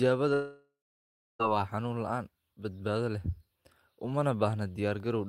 Tijaabada waa xanuun la'aan, badbaado leh, umana baahna diyaargarow